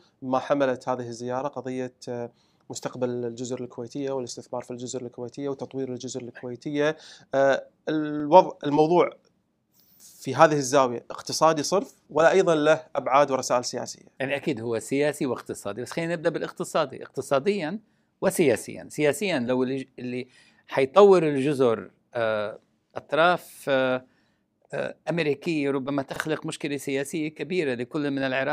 ما حملت هذه الزياره قضيه آه، مستقبل الجزر الكويتيه والاستثمار في الجزر الكويتيه وتطوير الجزر الكويتيه آه، الوضع الموضوع في هذه الزاويه اقتصادي صرف ولا ايضا له ابعاد ورسائل سياسيه. يعني اكيد هو سياسي واقتصادي بس خلينا نبدا بالاقتصادي، اقتصاديا وسياسيا سياسيا لو اللي حيطور الجزر آه، أطراف آه، آه، أمريكية ربما تخلق مشكلة سياسية كبيرة لكل من العراق